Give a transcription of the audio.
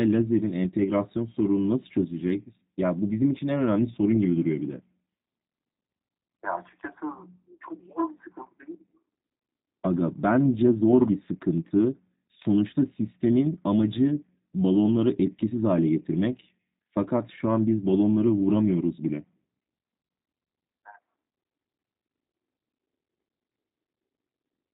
ve lazerin entegrasyon sorununu nasıl çözeceğiz? Ya bu bizim için en önemli sorun gibi duruyor bir de. Aga bence zor bir sıkıntı. Sonuçta sistemin amacı balonları etkisiz hale getirmek. Fakat şu an biz balonları vuramıyoruz bile.